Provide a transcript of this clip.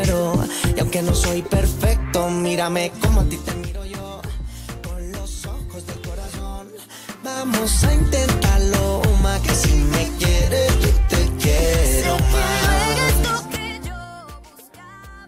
y aunque no soy perfecto, mírame como a ti te miro yo con los ojos del corazón. Vamos a encontrar